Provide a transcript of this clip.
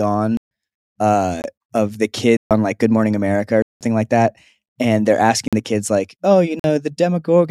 on, uh, of the kids on like Good Morning America or something like that, and they're asking the kids like, "Oh, you know, the Demogorgon